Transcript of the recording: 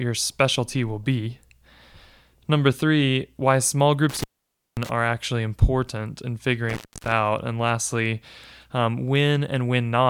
your specialty will be? Number three, why small groups are actually important in figuring out. And lastly, um, when and when